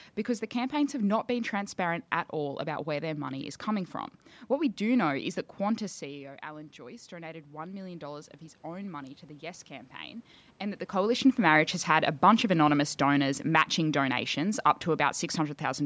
because the campaigns have not been transparent at all about where their money is coming from. What we do know is that quantum Qantas CEO Alan Joyce donated $1 million of his own money to the Yes campaign, and that the Coalition for Marriage has had a bunch of anonymous donors matching donations up to about $600,000.